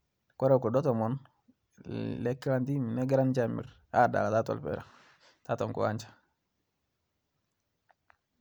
kore kuldoo tomon lekila team neiguran ninshe amir adalaa taatua mpira taatua nkiwanja